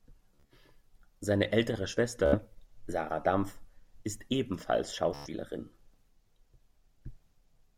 Seine ältere Schwester Sarah Dampf ist ebenfalls Schauspielerin.